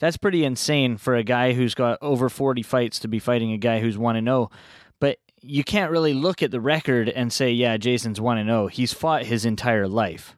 that's pretty insane for a guy who's got over 40 fights to be fighting a guy who's 1 and 0. But you can't really look at the record and say, yeah, Jason's 1 and 0. He's fought his entire life.